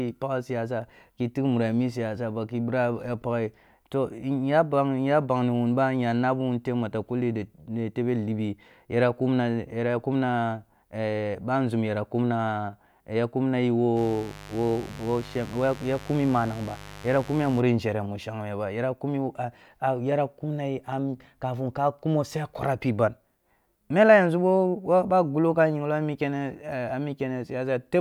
pagh siyasa ki tigh muri a mi siyasa ba, ki ɓira a paghe, toh, nya ban nya bang ni wunba nya na bi wun tebe matakullu teb, tebe libi yara kumna yara kumna ba nzum yara kumna, ya kumna yi wo wo ya kumi manang ba, yara kumi a muri nȝhere mu shangme ba, yara kafin a kumo sai a kwarah piban. Mela yanzu ɓoh ɓa a gulo ka a yingle a mi kene, a mi kene siyasa teb